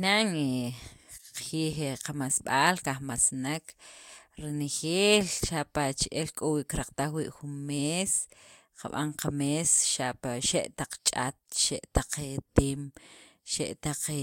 nan he qajiyij he qamasb'al, kajmasnek renejeel xapa' che'el k'o wii' kiraqtaj wii' jun mes, qab'an qamees xapa' xe' taq ch'aat, xe' taq teem, xe' taq